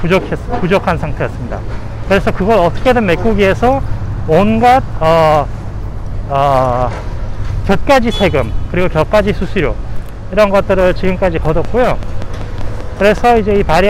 부족했, 부족한 상태였습니다. 그래서 그걸 어떻게든 메꾸기 위해서 온갖 어, 어, 곁가지 세금 그리고 곁가지 수수료 이런 것들을 지금까지 걷었고요. 그래서 이제 이 바리안